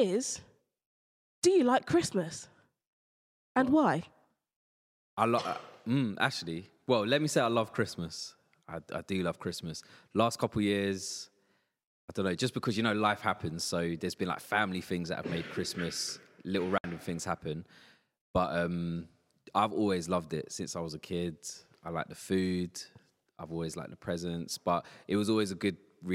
is do you like Christmas? And well, why? I love, uh, mm, actually, well, let me say I love Christmas. I, I do love Christmas. Last couple years, I don't know, just because you know life happens. So there's been like family things that have made Christmas little random things happen. But um, I've always loved it since I was a kid. I like the food. I've always liked the presents, but it was always a good